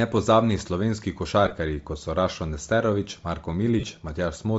Nepozabni slovenski košarkarji, kot so Rašo Nesterović, Marko Milić, Matjaž